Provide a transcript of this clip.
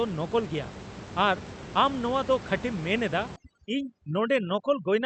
ᱱᱚᱠᱚᱞ ᱜᱮᱭᱟ ᱟᱨ ᱟᱢ ᱱᱚᱣᱟ ᱫᱚ ᱠᱷᱟᱹᱴᱤᱢ ᱢᱮᱱ ᱮᱫᱟ ? ᱤᱧ ᱱᱚᱰᱮᱸ ᱱᱚᱠᱚᱞ ᱜᱚᱭᱱᱟ ᱞᱟᱹᱜᱤᱫ